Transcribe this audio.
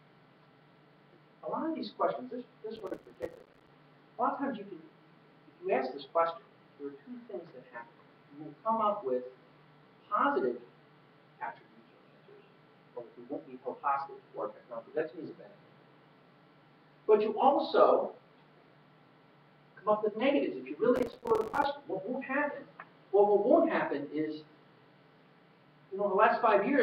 A lot of these questions, this, this one in particular, a lot of times you can, if you ask this question, there are two things that happen. You will come up with positive attributes or answers, or you won't be held hostage for technology. That means a bad thing. But you also come up with negatives if you really explore the question. What won't happen? Well, what won't happen is you know, the last five years,